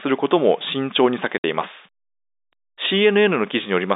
することも慎重に避けています。CNN の記事によりま